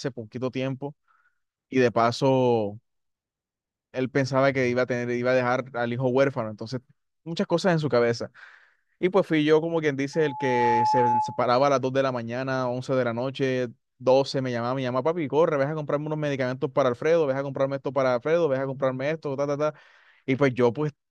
hace poquito tiempo y de paso él pensaba que iba a tener, iba a dejar al hijo huérfano, entonces muchas cosas en su cabeza. Y pues fui yo como quien dice el que se separaba a las 2 de la mañana, 11 de la noche, 12 me llamaba, me llamaba papi, corre, ves a comprarme unos medicamentos para Alfredo, ves a comprarme esto para Alfredo, ves a comprarme esto, ta, ta, ta. Y pues yo pues